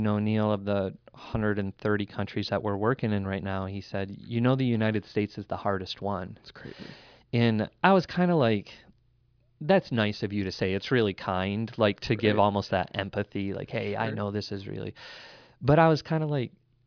know, Neil, of the 130 countries that we're working in right now, he said, you know, the United States is the hardest one. It's crazy. And I was kind of like, that's nice of you to say. It's really kind, like to right. give almost that empathy, like, hey, sure. I know this is really. But I was kind of like,